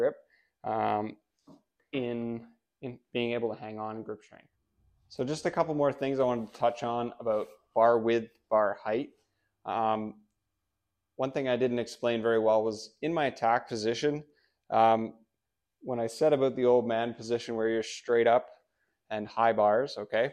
grip um, in in being able to hang on and grip strength. So just a couple more things I wanted to touch on about bar width, bar height. Um, one thing I didn't explain very well was in my attack position, um, when I said about the old man position where you're straight up and high bars, okay,